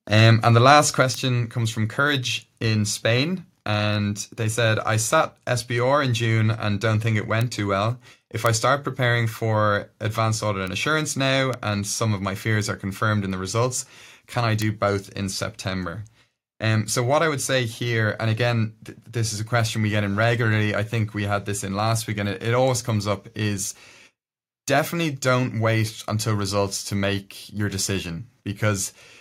Um, and the last question comes from Courage in Spain. And they said, I sat SBR in June and don't think it went too well. If I start preparing for advanced audit and assurance now, and some of my fears are confirmed in the results, can I do both in September? Um, so what I would say here, and again, th- this is a question we get in regularly. I think we had this in last week, and it, it always comes up is definitely don't wait until results to make your decision because